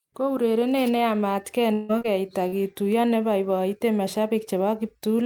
Ko urerenet neamat Kee Keita kituyo nebaibaite mashabik chebo kiptulit.